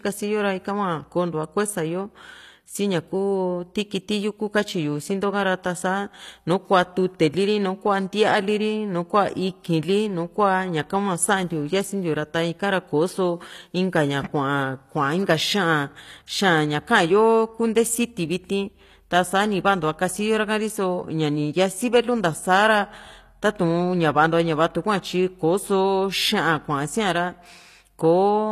ka kasiyo ra ika hua koontua kuesa yo siña kuu ti kiti yuku katyiyu sinto´ka ra ta´sa nu kuaa tuteli ri nu kua ntiali ri nu kuaa ikiili nu kua ñaka hua santiu yasintiu ra ta ikara ko´so inka ña kua kua inka xa´an xa´an ña kaa´yo nte siti viti tasani vantua kasiyo raka ri´so ñani yasi velu ntasa ra tatu´n ña vantua ña vatu hua tyi ko´so xa´an kuasiara ko